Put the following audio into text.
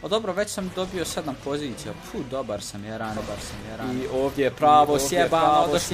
O dobro već sam dobio 7 pozicija, puh dobar sam je rane. I ovdje je pravo sjebano, odašmo